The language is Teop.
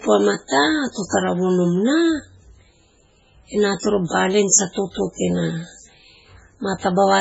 popa a mata to tava vonom na ena toro balence a toto tena, ama taba va